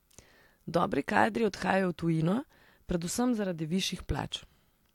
Dobri kadri odhajajo v tujino, predvsem zaradi višjih plač.